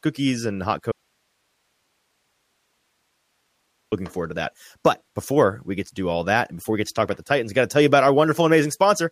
cookies and hot looking forward to that. But before we get to do all that, and before we get to talk about the Titans, got to tell you about our wonderful, amazing sponsor,